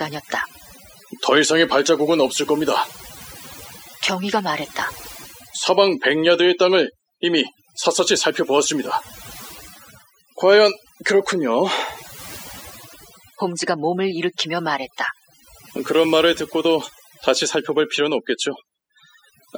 기어다녔다. 더 이상의 발자국은 없을 겁니다. 경희가 말했다. 서방 백야드의 땅을 이미 샅샅이 살펴보았습니다. 과연 그렇군요. 홈즈가 몸을 일으키며 말했다. 그런 말을 듣고도 다시 살펴볼 필요는 없겠죠.